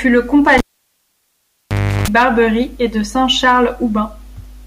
le compagnon Barberi et de saint Charles Houben.